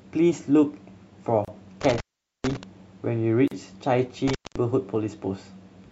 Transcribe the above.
please look for when you reach Chai Chee Neighbourhood Police Post